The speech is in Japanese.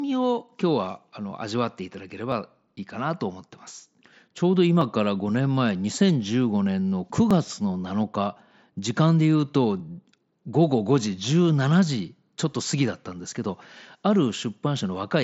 みを今日はあの味わっていただければいいかなと思ってます。ちょうど今から5年前、2015年の9月の7日、時間で言うと午後5時、17時ちょっと過ぎだったんですけど、ある出版社の若い